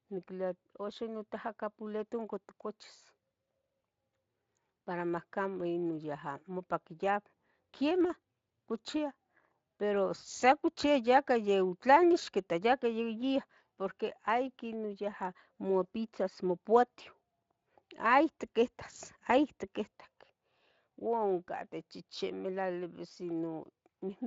niquilbia axan teh capuleto otcan itcochis para macamo mocaba nepa ompa quiyaba, quemah cochia pero sacuchia yecotlanes ixquita yaque. yeiyia porque hay quino yaha mopitzas mopatio, hay tiquitas, hay tiquitac oua cateh chcichimeh tlilibis non